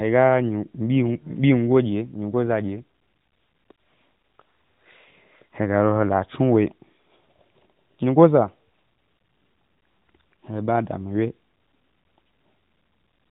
he ga nyi ɓyin byingo ɗye nyigoza ɗye, he ga lo he la tsnu wo yi, nyigoza, he ʻɓe a da mi wye,